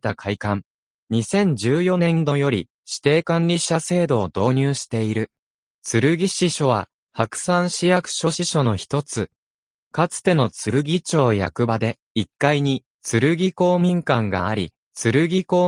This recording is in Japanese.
た会館。2014年度より指定管理者制度を導入している。剣支所は白山市役所支所の一つ。かつての剣町役場で1階に剣公民館があり、剣公